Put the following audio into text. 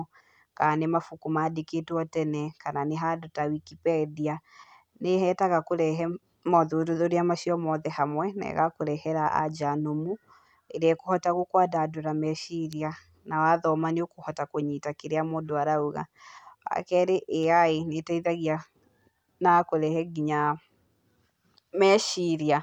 kana nĩ mabuku mandĩkĩtwo tene, kana handũ taWikipendia, nĩyendaga kũrehe mothuthuria mau mothe hamwe, na ĩgakũhe anja nũmu, ĩrĩa ĩkũhota kwandandura meciria, na wathoma nĩ ũkũhota kũmenya ũrĩa marauga. Wakerĩ, AI nĩ ĩteithagia na kũrehe nginya meciria